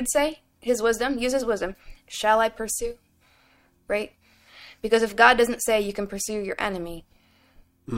say? His wisdom, use his wisdom. Shall I pursue? Right? Because if God doesn't say you can pursue your enemy,